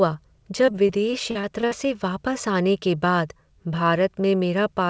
हुआ जब विदेश यात्रा से वापस आने के बाद भारत में मेरा